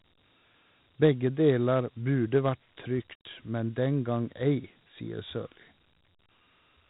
Begge deler burde vært trygt, men den gang ei , sier Sørli.